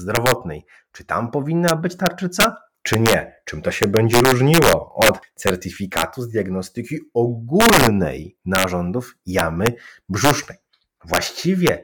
zdrowotnej. Czy tam powinna być tarczyca? czy nie? Czym to się będzie różniło od certyfikatu z diagnostyki ogólnej narządów jamy brzusznej? Właściwie